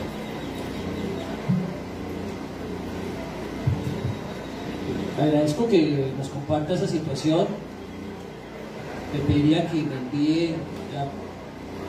Agradezco que nos comparta esa situación. Te pediría que me